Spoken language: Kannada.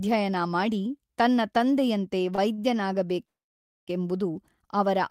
ಅಧ್ಯಯನ ಮಾಡಿ ತನ್ನ ತಂದೆಯಂತೆ ವೈದ್ಯನಾಗಬೇಕೆಂಬುದು ಅವರ